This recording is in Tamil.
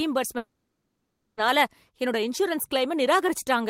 ரீயம்பஸ்மென்ட் சொதப்பினதுனால, என்னோட இன்சூரன்ஸ் கிளைம நிராகரிசுட்டாங்க